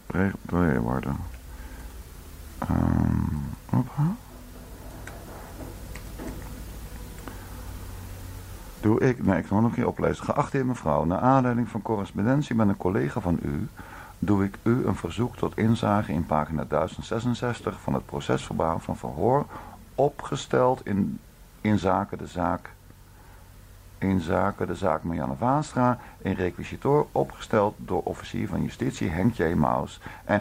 dan worden. Um, opa. Doe ik, nee, ik kan nog een keer oplezen. Geachte mevrouw, naar aanleiding van correspondentie met een collega van u, doe ik u een verzoek tot inzage in pagina 1066 van het procesverbaal van verhoor, opgesteld in, in zaken de zaak in zaken de zaak Marianne Vaanstra in requisitor opgesteld door officier van justitie Henk J. Maus en